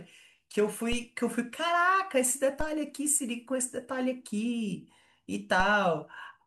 que eu fui, que eu fui, caraca, esse detalhe aqui se liga com esse detalhe aqui e tal.